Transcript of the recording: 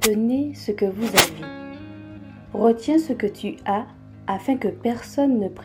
Retenez ce que vous avez. Retiens ce que tu as afin que personne ne